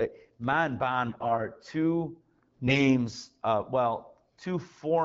ma and ban are two names, uh, well, two forms